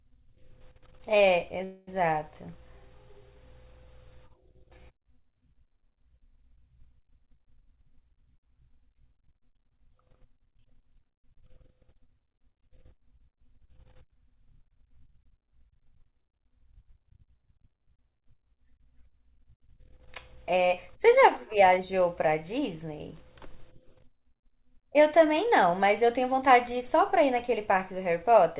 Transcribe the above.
É, exato. Você já viajou pra Disney? Eu também não, mas eu tenho vontade de ir só pra ir naquele parque do Harry Potter.